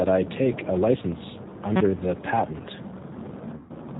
that I take a licence under the patent.